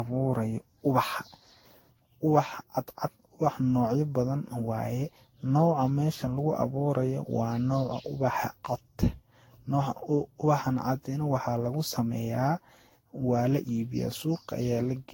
abuurayo uwaxa, uwaxa cad cad ,uwaxa noocya badan ,nooca meeshan lagu awuurayo waa nooca uwaxa cad ,nooca uwaxan cadi na waxaa lagu sameyaa ,waa la iibiyaa ,suuqa ayaa la